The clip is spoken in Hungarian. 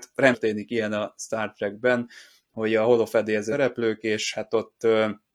történik ilyen a Star Trekben, hogy a holofedélzetre szereplők, és hát ott